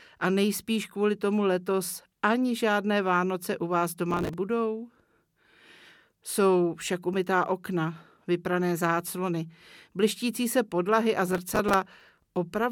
a nejspíš kvůli tomu letos ani žádné Vánoce u vás doma nebudou? Jsou však umytá okna, vyprané záclony, blištící se podlahy a zrcadla opravdu